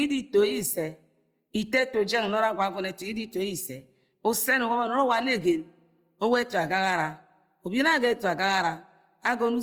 yida ito ye ise ito ye ise use ni uwoboni uwa amegen uwa etu agagara ubi ni aga etu agagara ogono